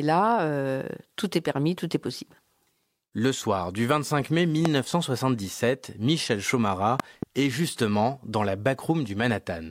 là, tout est permis, tout est possible. Le soir du 25 mai 1977, Michel Chomara est justement dans la backroom du Manhattan.